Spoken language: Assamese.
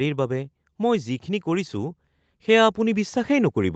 বাবে মই যিখিনি কৰিছোঁ সেয়া আপুনি বিশ্বাসেই নকৰিব!